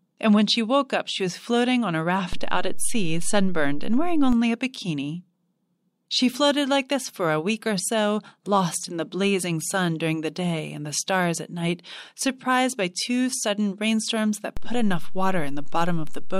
And when she woke up, she was floating on a raft out at sea, sunburned and wearing only a bikini. She floated like this for a week or so, lost in the blazing sun during the day and the stars at night, surprised by two sudden rainstorms that put enough water in the bottom of the boat